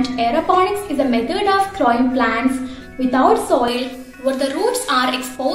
aeroponics is a method of growing plants without soil where the roots are exposed